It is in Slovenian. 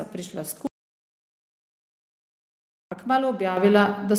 prišla skupaj, a kmalu objavila, da